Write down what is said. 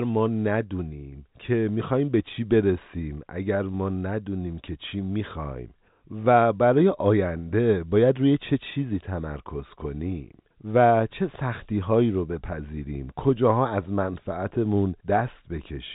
ما ندونیم که میخوایم به چی برسیم اگر ما ندونیم که چی میخوایم و برای آینده باید روی چه چیزی تمرکز کنیم و چه سختی هایی رو بپذیریم کجاها از منفعتمون دست بکشیم